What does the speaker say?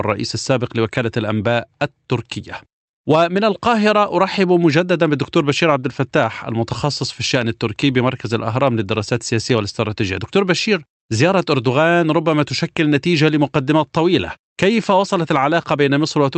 والرئيس السابق لوكالة الأنباء التركية ومن القاهرة أرحب مجددا بالدكتور بشير عبد الفتاح المتخصص في الشأن التركي بمركز الأهرام للدراسات السياسية والاستراتيجية دكتور بشير زيارة أردوغان ربما تشكل نتيجة لمقدمات طويلة كيف وصلت العلاقة بين مصر